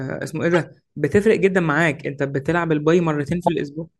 اسمه ايه ده بتفرق جدا معاك انت بتلعب الباي مرتين في الاسبوع